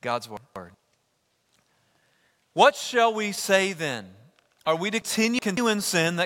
God's Word. What shall we say then? Are we to continue in sin that